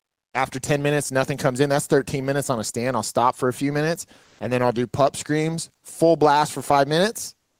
after 10 minutes, nothing comes in. That's 13 minutes on a stand. I'll stop for a few minutes and then I'll do pup screams, full blast for five minutes.